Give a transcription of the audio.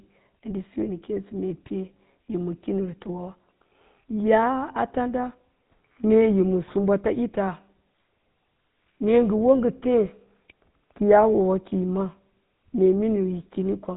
rivi̱ndə siyo nə kéésə me pee yi ma kinirtowa. Ya'a a tanda mee yi ma sumbata'ita, mee ngə wo ngə téé, ki yaa wowa ki yi ma'á, mee miniu yi kini kwang.